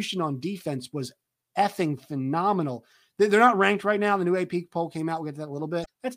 on defense was effing phenomenal. They're not ranked right now. The new AP poll came out. We'll get to that a little bit. That's